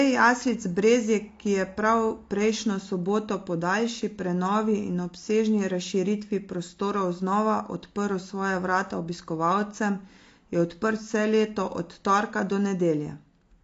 jaslic Brezje, ki je prav prejšnjo soboto po daljši prenovi in obsežni razširitvi prostorov znova odprl svoja vrata obiskovalcem, je odprt vse leto od torka do nedelje.